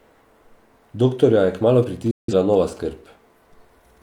Doktorja je kmalu pritisnila nova skrb.